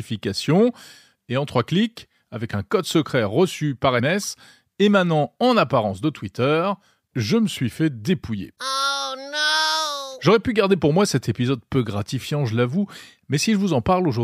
d'authentification et en trois clics, avec un code secret reçu par SMS émanant en apparence de Twitter, je me suis fait dépouiller. Oh J'aurais pu garder pour moi cet épisode peu gratifiant, je l'avoue, mais si je vous en parle